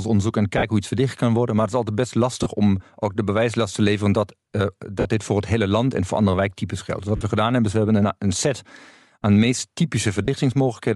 onderzoeken en kijken hoe iets verdicht kan worden. Maar het is altijd best lastig om ook de bewijslast te leveren dat, dat dit voor het hele land en voor andere wijktypes geldt. Dus wat we gedaan hebben, is we hebben een, een set aan meest typische verdichtingsmogelijkheden